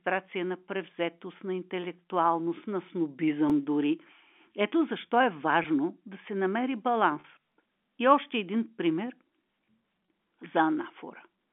демонстрация на превзетост, на интелектуалност, на снобизъм дори. Ето защо е важно да се намери балансът. И още един пример за анафора.